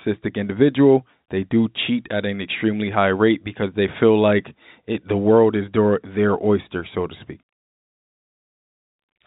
individual, they do cheat at an extremely high rate because they feel like it, the world is their, their oyster, so to speak.